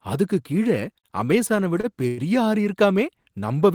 அதுக்கு கீழ அமேசானை விட பெரிய ஆறு இருக்குகாமே! நம்பவே